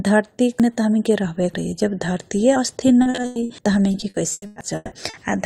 धर्तीमे हमीनके रहबे करैछि । धर्तीए अस्तिर नरही तँ हमैनके कैसे बाचम, आ